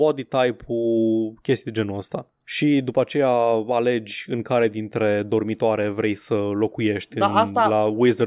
body type-ul, chestii de genul ăsta. Și după aceea alegi în care dintre dormitoare vrei să locuiești, da, în, asta... la wizard